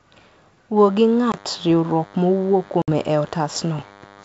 Wuo gi ng'at / riwruok mowuo kuome e otasno